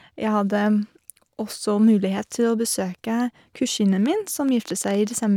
Jeg hadde også mulighet til å besøke kusinen min, som giftet seg i desember.